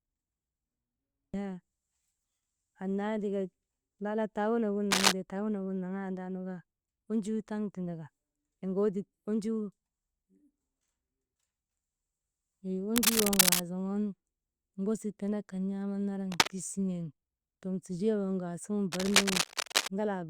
annaa tika laala taawunak gin naŋte, taawunagin naŋaandaanu kaa onjuu taŋ tindaka oŋoodik, onjuu, wey onjuu waŋgu aazoŋoonu ŋosik tenek kan n̰aaman naran kich siŋen tomsijee waagunuŋu aasuŋun bar ndogun ŋalaa